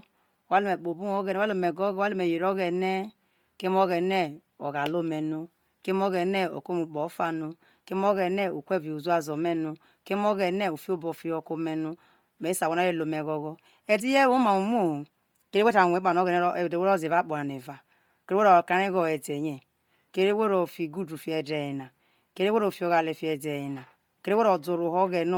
wha lele ome kpo obuwo oghene wha lele ome go wha lele ome yere oghene keme oghene oghale ome no, keme oghene oko ome ikpe ofa no keme oghene o ku evi ho uzuazo me no keme oghene fi obo ko me no me re se awho na a lele ome ghogho. Edeye woma ho umoho keme whe ta rue epano oghene ede who ro ze evao akpo na eva kere whe ro kareghe ho ede ye kere who ro fi i good fiede ye na kere whe ro fi oghale fi o ede yena whe ro do oro ho oghene